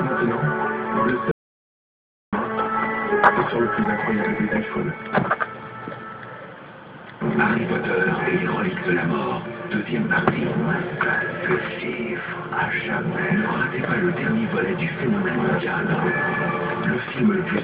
Maintenant, le seul besoin, c'est sur le plus incroyable des iPhones. Harry Potter et les de la mort, deuxième partie. Le chiffre à jamais. Ne ratez pas le dernier volet du phénomène mondial. Le film le plus